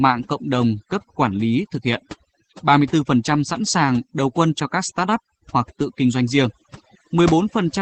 mạng cộng đồng cấp quản lý thực hiện, 34% sẵn sàng đầu quân cho các startup hoặc tự kinh doanh riêng, 14%